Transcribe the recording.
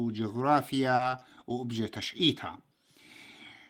وجغرافيا وأبجة تشئيتا